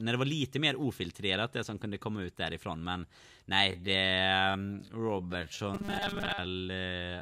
när det var lite mer ofiltrerat det som kunde komma ut därifrån. Men nej, det, Robertson är väl eh,